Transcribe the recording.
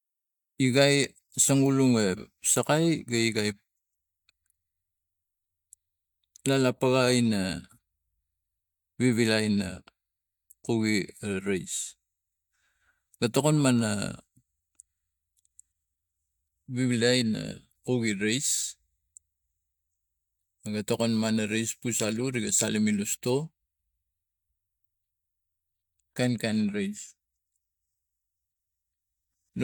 Igai songoulong sakai ga igai lala pakai ina vivilai ina kowe a raise ga tokon mana vivilai na kowe rais na tokon mara rais pusalu ri ga salim in ra stoa kain kain rais lo